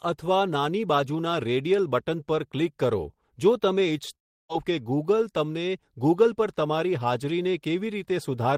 અથવા નાની બાજુના રેડિયલ બટન પર ક્લિક કરો જો તમે ઇચ્છતા હોવ કે ગુગલ તમને ગુગલ પર તમારી હાજરીને કેવી રીતે સુધારવી